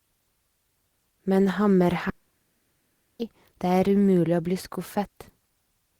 Men hammerhai - det er umulig å bli skuffet.